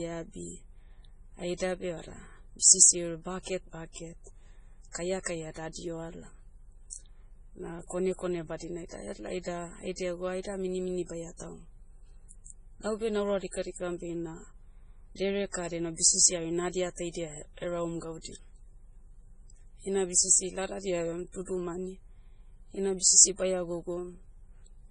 eabi, haida beh vada, bisisi eore bucket bucket, kaia kaia da adio ala. Na kone kone badinai da helai da, haidia ego aida minimini baia tahum. Laube naura dikadikam beh ina, dere kadia na bisisi hari nadi ataidia, eraum gaudia. Heina bisisi ladadia eva dudumani. Heina bisisi baia gogom.